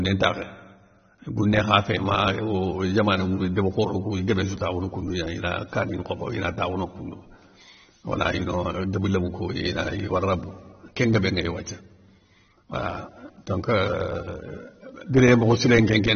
ntakhé, gouné khafé ma o diamané ŋou déb khoro kou iguébé sou takhounou koundou gna ina kani nkhobo ina takhou no koundounŋa wala ino débi lémou kou ine ini war lambourou, kén nguébé ŋéy wathia, wa donc euuh biré mokho nkén